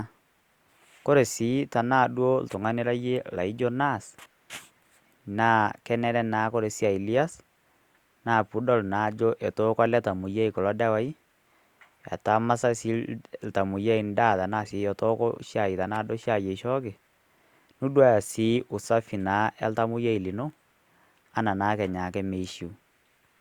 Kore sii tanaa oltung'ani ira iyie laijo nurse naa kenare naa kore esiai lias, naa piidol naa ajo ketooko ele tamwoiyiai kulo dawai, etama sii ltamwoiyai endaa sii tanaa endaa etooko shai tanaa shaai sii duo eishooki, niduaya naa sii usafi oltamwoiyiai lino anaa naa kenya ake omeishiu.